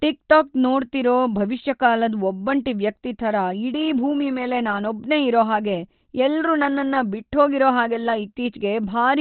TikTok ನೋಡ್ತಿರೋ ಭವಿಷ್ಯಕಾಲದ್‌ ಒಬ್ಬಂಟಿ ವ್ಯಕ್ತಿ ಥರ ಇಡೀ ಭೂಮಿ ಮೇಲೆ ನಾನೊಬ್ನೇ ಇರೋ ಹಾಗೆ, ಎಲ್ರೂ ನನ್ನನ್ನ ಬಿಟ್ಹೋಗಿರೋ ಹಾಗೆಲ್ಲ ಇತ್ತೀಚ್ಗೆ ಭಾರೀ